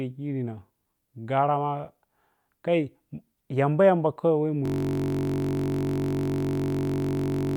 khirina garama khai yamba yamba khawai weh mu